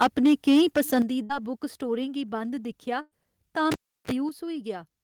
अपने केईं पसंदीदा बुक स्टोरें गी बंद दिक्खेआ तां मायूस होई गेआ।